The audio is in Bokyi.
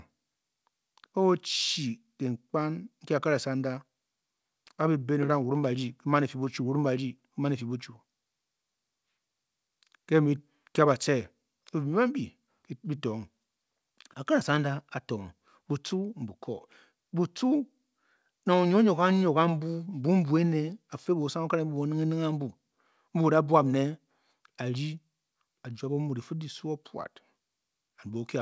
ǒ-chi kenkpean nki akra-asanda. a bi bẹ ene orang. wurung ba rdi. ki maan efi buchwu. Ke bi mu kia batce bi fu biem ambi bi tong. akra-asanda atong. butch mbu ko. Butcu. nang o-nyio o-nyio ke a nyio gambu. mbu bu ene. a-fe bo-o sang okare mu bo-o nighe nighe ambu. mbu. bu da buạm nne a-rdi a-juab omu. difid ki suu o puad and buu-kie o